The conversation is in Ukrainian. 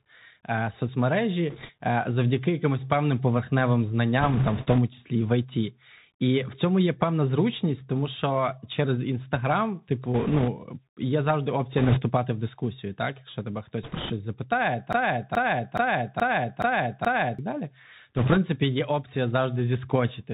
е, соцмережі, е, завдяки якимось певним поверхневим знанням, там в тому числі і в ІТ. І в цьому є певна зручність, тому що через інстаграм, типу, ну є завжди опція не вступати в дискусію, так якщо тебе хтось про щось запитає, далі, то в принципі є опція завжди зіскочити.